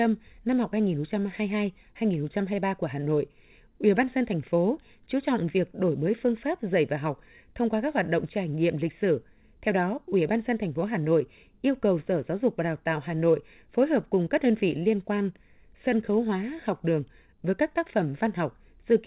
tâm năm học 2022-2023 của Hà Nội. Ủy ban dân thành phố chú trọng việc đổi mới phương pháp dạy và học thông qua các hoạt động trải nghiệm lịch sử, theo đó, Ủy ban dân thành phố Hà Nội yêu cầu Sở Giáo dục và Đào tạo Hà Nội phối hợp cùng các đơn vị liên quan sân khấu hóa học đường với các tác phẩm văn học, sự